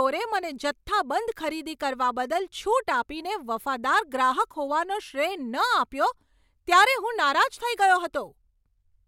સ્ટોરે મને જથ્થાબંધ ખરીદી કરવા બદલ છૂટ આપીને વફાદાર ગ્રાહક હોવાનો શ્રેય ન આપ્યો ત્યારે હું નારાજ થઈ ગયો હતો.